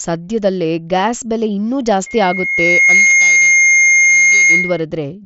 ಸದ್ಯದಲ್ಲೇ ಗ್ಯಾಸ್ ಬೆಲೆ ಇನ್ನೂ ಜಾಸ್ತಿ ಆಗುತ್ತೆ ಅನ್ಸ್ತಾ ಇದೆ. ಹೀಗೇ ಮುಂದ್ವರೆದ್ರೆ